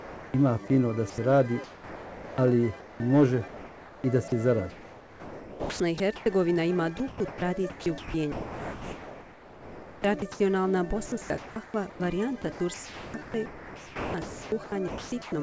ima fino da se radi, ali može i da se zaradi. Bosna i Hercegovina ima dugu tradiciju pijenja kahve. Tradicionalna bosanska kahva, varijanta turske kahve, sprema se kuhanjem sitno